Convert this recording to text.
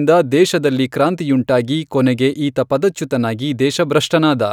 ದೇಶದಲ್ಲಿ ಕ್ರಾಂತಿಯುಂಟಾಗಿ ಕೊನೆಗೆ ಈತ ಪದಚ್ಯುತನಾಗಿ ದೇಶಭ್ರಷ್ಠನಾದ.